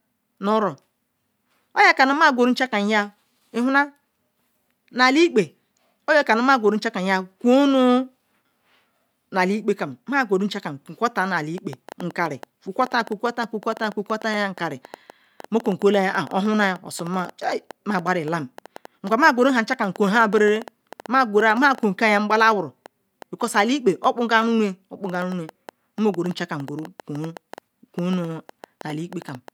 nu oro oyaka num maguru nchan kam nu eli ekpe oya cannu ma guru nchan kam ma quan kwatayal nu eli ekpe owhona ya okar nu ma gbalitam okama guru nchan kam kwon kwor ngbakaru because eli ekpe okpoga runi moguru eli ekpe ki keo on sama